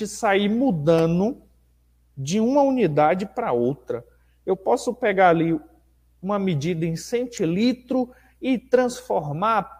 sair mudando de uma unidade para outra. Eu posso pegar ali uma medida em centilitro e transformar